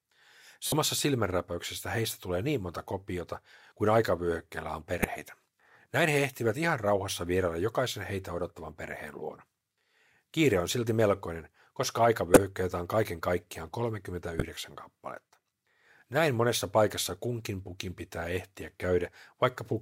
Samassa silmänräpäyksessä heistä tulee niin monta kopiota kuin aikavyöhykkeellä on perheitä. Näin he ehtivät ihan rauhassa vierailla jokaisen heitä odottavan perheen luona. Kiire on silti melkoinen, koska aikavyöhykkeitä on kaiken kaikkiaan 39 kappaletta. Näin monessa paikassa kunkin pukin pitää ehtiä käydä, vaikka